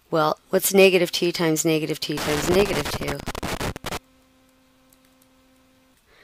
well, what's negative 2 times negative 2 times negative 2?